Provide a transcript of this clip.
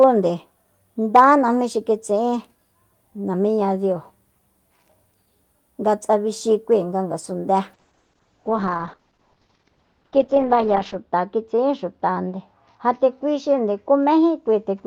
xukúnde ndá najmí xi kitsi'ín nanmíñadiu nga kis'ebixi kui ngasundée ku ja kitsindaya xuta kitsi'in xutande jande kui xinde kumejíkui ndekuixi